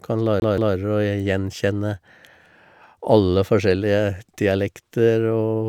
kan lære å gjenkjenne alle forskjellige dialekter og